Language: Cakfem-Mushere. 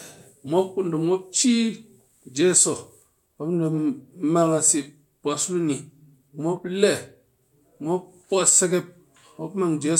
mop ku nde mop chi jeso, mop mang seep puus luu mop mang jeso